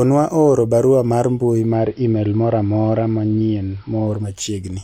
wuonwa ooro barua mar mbui mar email moro amora manyien moor machiegni